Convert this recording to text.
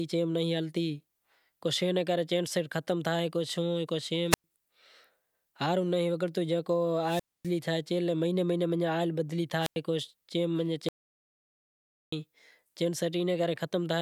کے نو ہارون نہیں وگڑتو تو کے نو نو مسئلو سے مہینے مہینے آئل بدلی تھائے کے نو چین اینے کرے ختم تھائے